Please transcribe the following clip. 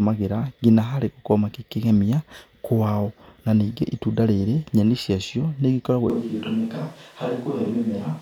ngina harĩ gukorwo magĩkĩgemia kwao. Na ningĩ ĩtunda rĩrĩ, nyeni ciacio nĩ ĩgĩkoragwo ĩgĩgĩtũmĩka harĩ kũhe mĩmera